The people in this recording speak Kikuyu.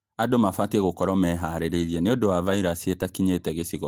Andũ mabatiĩ gũkorwo mehariirie nĩũndũ wa vairasi ĩtakinyĩte gĩcigo